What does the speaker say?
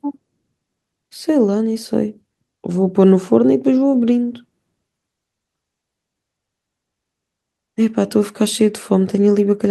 Sei lá, nem sei. Vou pôr no forno e depois vou abrindo. Epá, estou a ficar cheia de fome. Tenho ali bacalhau